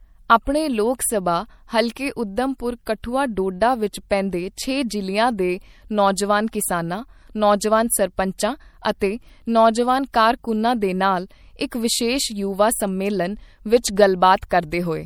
ਆਪਣੇ ਲੋਕ ਸਭਾ ਹਲਕੇ ਊਧਮਪੁਰ ਕਠੂਆ ਡੋਡਾ ਵਿੱਚ ਪੈਂਦੇ ਛੇ ਜ਼ਿਲ੍ਹਿਆਂ ਦੇ ਨੌਜਵਾਨ ਕਿਸਾਨਾਂ, ਨੌਜਵਾਨ ਸਰਪੰਚਾਂ ਅਤੇ ਨੌਜਵਾਨ ਕਾਰਕੁੰਨਾਂ ਦੇ ਨਾਲ ਇੱਕ ਵਿਸ਼ੇਸ਼ ਯੁਵਾ ਸੰਮੇਲਨ ਵਿੱਚ ਗੱਲਬਾਤ ਕਰਦੇ ਹੋਏ।